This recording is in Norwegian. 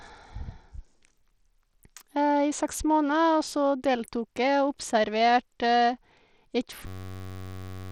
I seks måneder, og så deltok jeg og observerte et